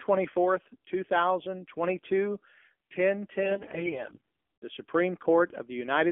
24th, 2022, 10:10 a.m. The Supreme Court of the United